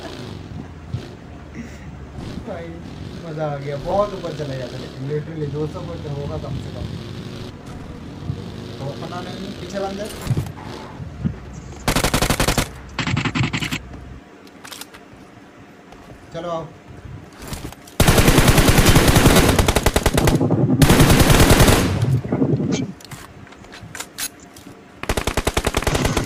भाई मज़ा आ गया बहुत ऊपर चला गया था लेकिन लिटरली दो सौ फुट होगा कम से कम तो अपना नहीं पीछे बंद है चलो आओ oh